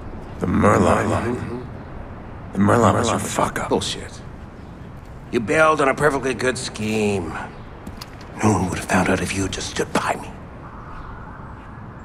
The Merlaut? Mm -hmm. The Merlaut was your fuck-up. Bullshit. You bailed on a perfectly good scheme. No one would have found out if you had just stood by me.